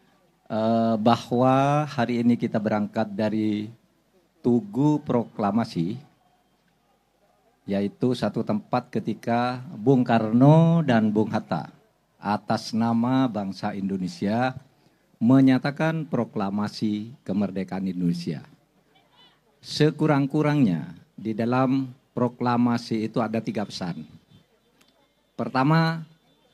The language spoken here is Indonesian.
eh, bahwa hari ini kita berangkat dari Tugu Proklamasi, yaitu satu tempat ketika Bung Karno dan Bung Hatta atas nama bangsa Indonesia menyatakan proklamasi kemerdekaan Indonesia. Sekurang-kurangnya di dalam proklamasi itu ada tiga pesan. Pertama,